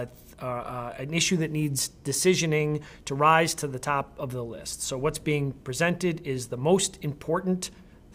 uh, uh, an issue that needs decisioning to rise to the top of the list. So what's being presented is the most important